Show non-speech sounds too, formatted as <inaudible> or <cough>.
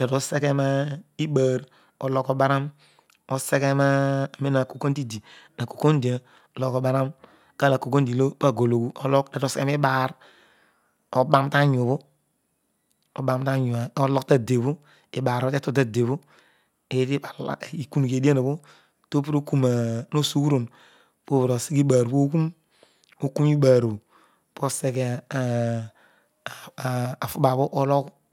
osegue ma ibaar, oloki obaian osequeror a per akoukoudia idi wa kokolda blogh obaran ibkakakon dia o akakoudia llo payologhu llogh ubaram totuosegle illibgar oban tanyu obro ologh fade who fhaar obha te tol tade bho <unintelligible> to bil okuma nosugharon po blu oseque iberobho og uro tokuro ibaan obho posegra afuba obha o oloyk